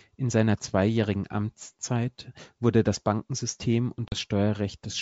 In seiner zweijährigen Amtszeit wurden das Bankensystem und Steuerrecht des